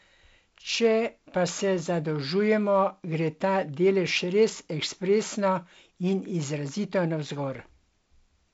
Če pa se zadolžujemo, gre ta delež res ekspresno in izrazito navzgor.